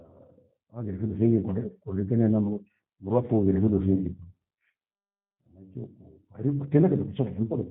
angire phindo fingi kure- kurekenenamo mrwue mrwathori ni phindo phingi. Naikweku kwarimba tena na kuchichoma ghulityanaga